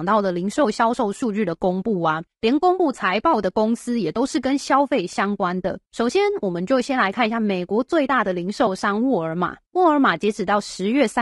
到的零售销售数据的公布啊，连公布财报的公司也都是跟消费相关的。首先，我们就先来看一下美国最大的零售商沃尔玛。沃尔玛截止到十月三